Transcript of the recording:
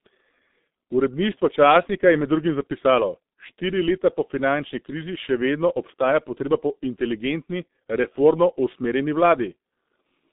Uredništvo časnika je med drugim zapisalo: 'Štiri leta po finančni krizi še vedno obstaja potreba po inteligentni, reformno usmerjeni vladi.